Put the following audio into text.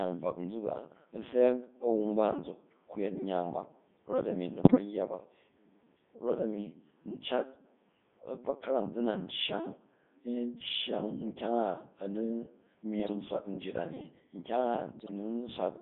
kya̱ng bjak nzuk a, u̱ syac awumba nzuk ku yet nya̱am ba rot-a̱mi n ni kpo yya ba. Rot na cyang, u cyang nkyang a ni myim swat njit a ni, nkyong a zi ni n swat